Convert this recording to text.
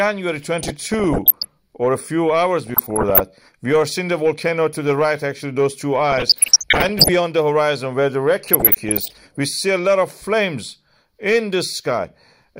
January 22 or a few hours before that, we are seeing the volcano to the right, actually those two eyes, and beyond the horizon where the Reykjavik is, we see a lot of flames in the sky.